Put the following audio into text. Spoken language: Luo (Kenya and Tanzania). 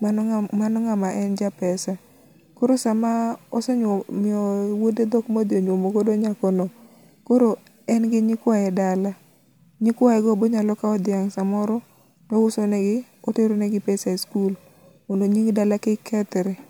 mano ng'a mano ng'ama en japesa. Koro sama osenyuo osemiyo wuode dhok ma odhi onyuomo godo nyakono, koro en gi nyikwaye dala, nyikwayego be onyalo kawo dhiang' samor to ouso negi to otero negi pesa e sikul mondo nying dala kik kethre.